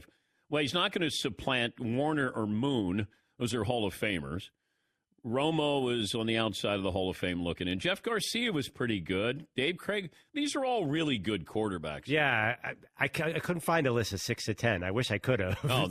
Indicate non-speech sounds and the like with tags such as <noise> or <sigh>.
Well, he's not going to supplant Warner or Moon; those are Hall of Famers. Romo was on the outside of the Hall of Fame looking in. Jeff Garcia was pretty good. Dave Krieg, these are all really good quarterbacks. Yeah, I, I, I couldn't find a list of six to 10. I wish I could have. Oh, <laughs> that,